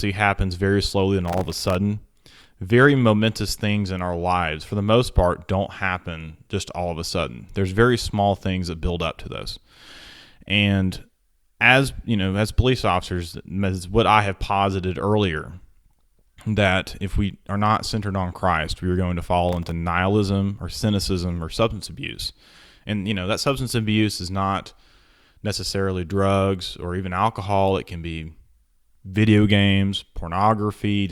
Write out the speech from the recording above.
happens very slowly and all of a sudden. Very momentous things in our lives, for the most part, don't happen just all of a sudden. There's very small things that build up to those. And as you know, as police officers, as what I have posited earlier, that if we are not centered on Christ, we are going to fall into nihilism or cynicism or substance abuse. And, you know, that substance abuse is not necessarily drugs or even alcohol, it can be video games, pornography,